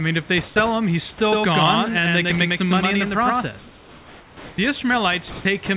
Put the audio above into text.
mean, if they sell him, he's still gone, and they can make some money in the process. The Ishmaelites take him